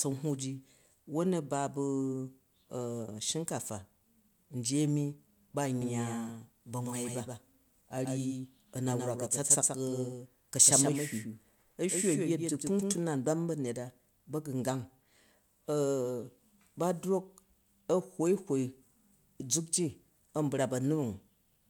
tsanhwui ji won aba bu a, shikafa, nji a mi ban yya banwai ba, a ryyi, a na wrak atsatsale a, kabham ahywu, ahywu ayyu a byyi kpung tun an dwan banyeta bagungang ba drok a hwoi u hwok ʒuk ji an braf a̱nurung